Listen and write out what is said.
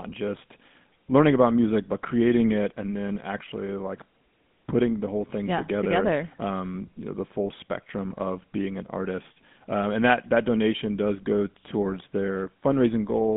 not just learning about music, but creating it and then actually like putting the whole thing yeah, together, together. Um, you know, the full spectrum of being an artist. Um, and that, that donation does go towards their fundraising goal